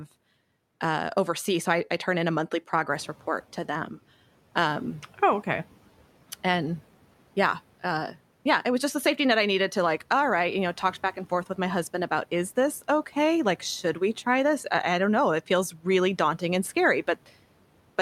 of uh, oversee. So I, I, turn in a monthly progress report to them. Um, oh, okay. And yeah, uh, yeah, it was just the safety net I needed to like, all right, you know, talked back and forth with my husband about is this okay? Like, should we try this? I, I don't know. It feels really daunting and scary, but but